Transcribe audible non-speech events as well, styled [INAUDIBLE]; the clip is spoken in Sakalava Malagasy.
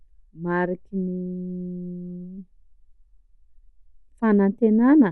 mariky ny [HESITATION] fanantenana